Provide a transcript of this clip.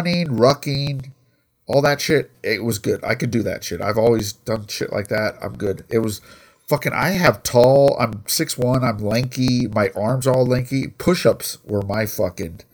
running, rucking, all that shit. It was good. I could do that shit. I've always done shit like that. I'm good. It was fucking I have tall, I'm six one, I'm lanky, my arms all lanky. Push ups were my fucking